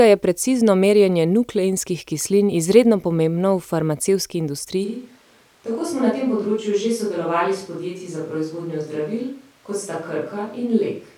je precizno merjenje nukleinskih kislin izredno pomembno v farmacevtski industriji, tako smo na tem področju že sodelovali s podjetji za proizvodnjo zdravil, kot sta Krka in Lek.